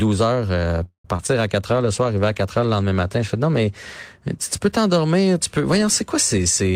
12 heures, euh, partir à 4 heures le soir, arriver à 4 heures le lendemain matin. Je fais non, mais tu, peux t'endormir, tu peux. Voyons, c'est quoi c'est.